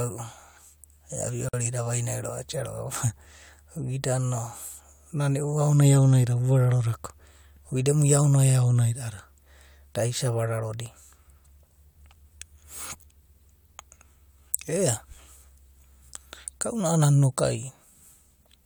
o, avioridia avainai roa’va asia roa’va uidano nana e’u aonai aonai da vuvararo da uida emui aonai aonaida a’adada da isa vara rodia eu. kau na’anana noku ai